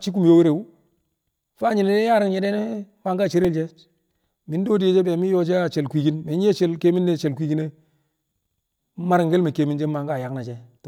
shi̱ kumyo were wu̱ fa nyine yaaring nyine de̱ ma ka cere she̱ mi̱ dewe diye she̱ ya mi̱ yo̱o̱ shi̱ a she̱l kwiikin mi̱ nyi̱ye̱ ke̱e̱mɪn ne̱ she̱l kwiikin e̱, maringkel me̱ ke̱e̱mi̱n she̱ man ka yang ne̱ she̱.